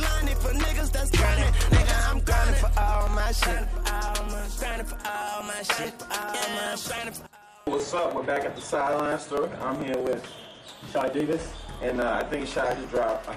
what's up? We're back at the sideline store. I'm here with Shy Davis, and uh, I think Shy just dropped, I